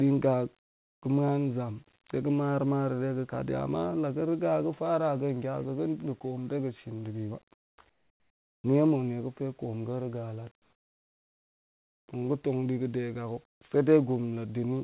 dinga ga̱ muan nzam ɗe ga̱ mar mar yi amma la ga̱ riga ga̱ fara ga̱n ngya ga ga̱n nda̱ koom denshin nɗa̱bi yit ba ai ga̱ ga̱n nda̱ koom denshin ndibi yit ba. Nsa̱ tong di ga̱de gak, se dei gurum la da̱nni